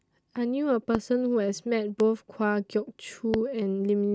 I knew A Person Who has Met Both Kwa Geok Choo and Lim